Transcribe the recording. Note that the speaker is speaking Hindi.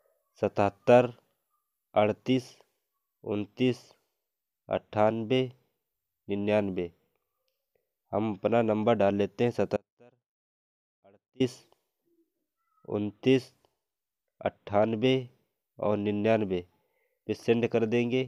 सतहत्तर अड़तीस उनतीस अट्ठानबे निन्यानवे हम अपना नंबर डाल लेते हैं सतहत्तर उनतीस अट्ठानबे और निन्यानवे पे सेंड कर देंगे